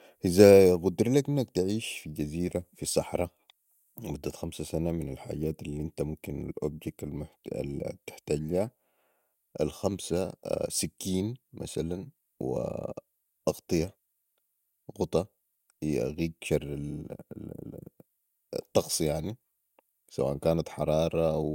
إذا قدر ليك انك تعيش في جزيرة في صحرا لي مده خمسه سنه من الحجات الانت object ممكن تحتاج ليها الخمسه سكين مثلا و اغطيه غتا يغيك شر الطقس يعني سوا كانت حرارة